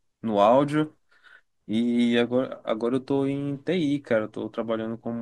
no áudio e agora, agora eu tô em TI, cara. Eu tô trabalhando